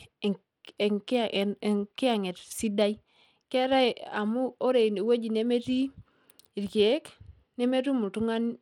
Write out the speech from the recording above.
enkiyanget sidai keetae amu ore inewueji nemetii ilkeek nemetum